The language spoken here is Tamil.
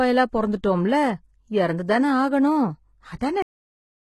பயலா பொறந்துட்டோம்ல, இறந்து தான ஆகணும். அதான